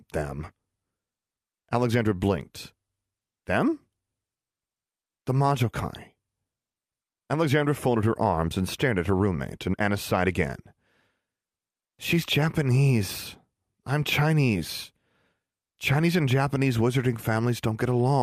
them. Alexandra blinked. Them? The Majokai. Alexandra folded her arms and stared at her roommate, and Anna sighed again. She's Japanese. I'm Chinese. Chinese and Japanese wizarding families don't get along.